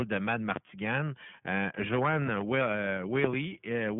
de Mad Martigan, Joanne Will euh,